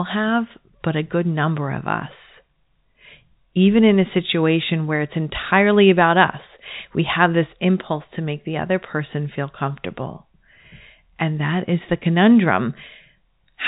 have, but a good number of us. Even in a situation where it's entirely about us, we have this impulse to make the other person feel comfortable. And that is the conundrum. How